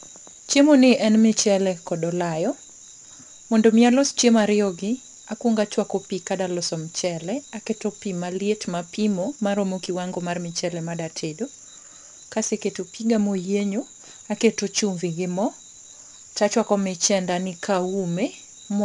Chiemo ni en michele kod olayo, mondo mi alos chiemo ariyogi, akuongo achuako pi kadwa loso michele aketo pi maliet mapimo maromo kiwango mar michele madwa tedo. Ka aseketo piga ma oyienyo., aketo chumvi gi mo to achuako michendani kaume